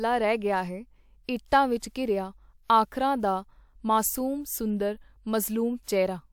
ਰਹਿ ਗਿਆ ਹੈ - ਇੱਟਾਂ ਵਿਚ ਘਿਰਿਆ, ਆਖਰਾਂ ਦਾ ਮਾਸੂਮ, ਸੁੰਦਰ, ਮਜ਼ਲੂਮ ਚਿਹਰਾ.